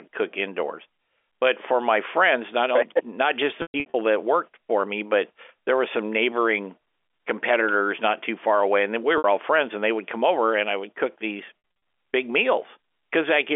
would cook indoors. But for my friends, not all, not just the people that worked for me, but there were some neighboring competitors not too far away, and then we were all friends, and they would come over, and I would cook these big meals because I could